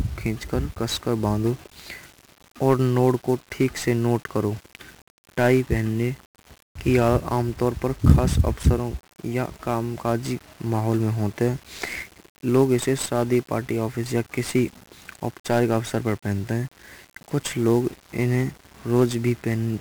को खींचकर कसकर बांधो। और लुप को ठीक से नॉट करो। टाई पहनने की यह आमतौर पर खास अवसर या कामकाजी माहौल में होते हैं। लोग इसकी शादी, पार्टी, ऑफिस या किसी उपचार का अवसर पर पहनते हैं। कुछ लोग रोज भी पहनते